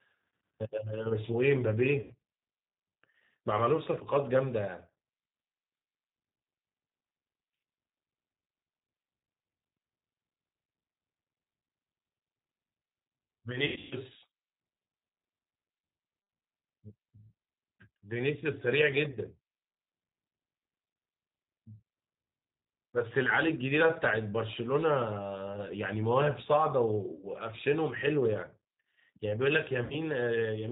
آه، اسمه ايه مبابي ما عملوش صفقات جامدة يعني فينيسيوس فينيسيوس سريع جدا بس العيال الجديدة بتاعت برشلونة آه، يعني مواهب صاعدة و- وقفشنهم حلو يعني يعني بيقول لك يمين آه،